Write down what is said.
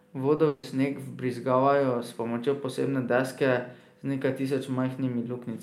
Vodo sneg vbrizgavajo s pomočjo posebne deske z nekaj tisoč majhnimi luknjicami.